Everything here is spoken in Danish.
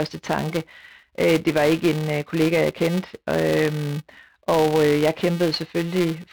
første tanke. Øh, det var ikke en øh, kollega, jeg kendte. Øh, og øh, jeg kæmpede selvfølgelig